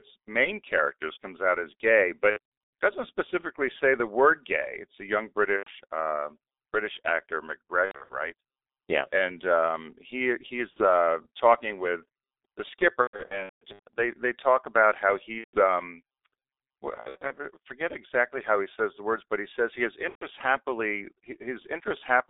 its main characters comes out as gay, but doesn't specifically say the word gay. It's a young British uh, British actor McGregor, right? Yeah, and um, he he's uh, talking with the skipper, and they they talk about how he's. Um, I, I forget exactly how he says the words, but he says he has interests happily. His interests happily